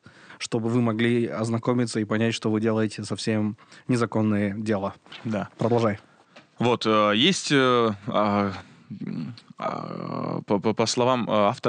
чтобы вы могли ознакомиться и понять, что вы делаете совсем незаконное дело. Да. Продолжай. Вот, э, есть а, а, по, по, по словам э, автора